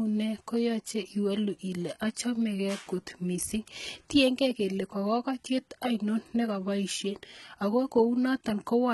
koyache iwalu ile "achemegei kot missing". Tiengei kole ka kakatiet ainon ne kapaishe ako kou noton koyache